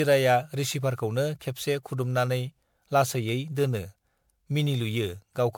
निजिराया रिसिभारखौनो खेबसे खुदुमनानै लासैयै दोनो मिनिलुयो गावखौ